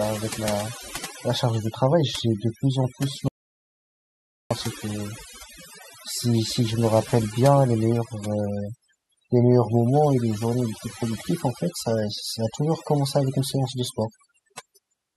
avec la, la charge de travail, j'ai de plus en plus parce que si, si je me rappelle bien, les meilleurs euh, les meilleurs moments et les journées les plus productives, en fait, ça, ça a toujours commencé avec une séance de sport.